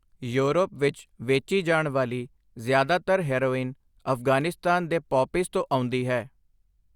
Europe ਵਿੱਚ ਵੇਚੀ ਜਾਣ ਵਾਲੀ ਜ਼ਿਆਦਾਤਰ ਹੈਰੋਇਨ ਅਫਗਾਨਿਸਤਾਨ ਦੇ ਪੌਪੀਜ਼ ਤੋਂ ਆਉਂਦੀ ਹੈ।